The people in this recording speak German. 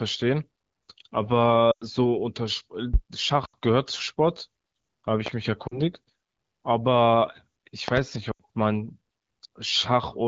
verstehen. Aber so unter Sp- Schach gehört zu Sport, habe ich mich erkundigt. Aber ich weiß nicht, man Schach